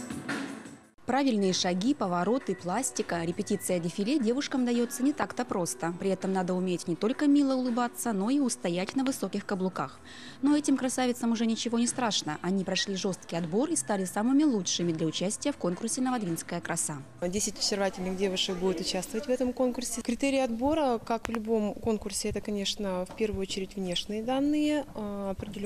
Правильные шаги, повороты, пластика, репетиция дефиле девушкам дается не так-то просто. При этом надо уметь не только мило улыбаться, но и устоять на высоких каблуках. Но этим красавицам уже ничего не страшно. Они прошли жесткий отбор и стали самыми лучшими для участия в конкурсе «Новодвинская краса». Десять очаровательных девушек будут участвовать в этом конкурсе. Критерии отбора, как в любом конкурсе, это, конечно, в первую очередь внешние данные, а, определенный